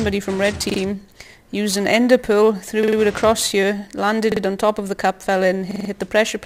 somebody from red team. Used an ender pearl, threw it across here, landed on top of the cup, fell in, hit the pressure